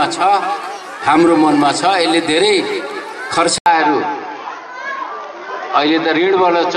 छ हाम्रो मनमा छ यसले धेरै खर्चाहरू अहिले त ऋणबाट